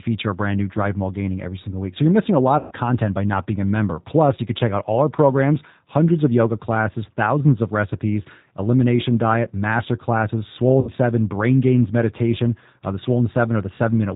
feature a brand new Drive Mall Gaining every single week. So you're missing a lot content by not being a member. Plus, you can check out all our programs, hundreds of yoga classes, thousands of recipes, elimination diet, master classes, Swollen 7, Brain Gains Meditation. Uh, the Swollen 7 are the seven-minute